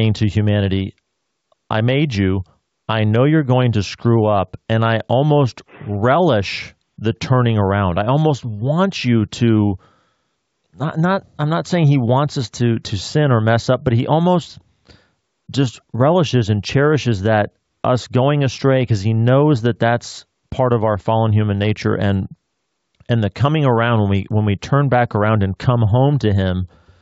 to humanity, I made you. I know you're going to screw up. And I almost relish the turning around. I almost want you to not not I'm not saying he wants us to to sin or mess up, but he almost just relishes and cherishes that us going astray because he knows that that's part of our fallen human nature and and the coming around when we when we turn back around and come home to him